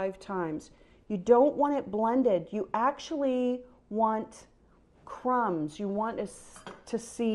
times. You don't want it blended. You actually want crumbs. You want to